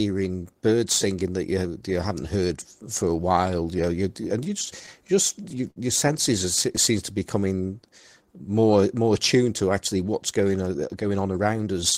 hearing birds singing that you you haven't heard for a while. You know, you and you just just you, your senses are, seems to be coming more more attuned to actually what's going on, uh, going on around us,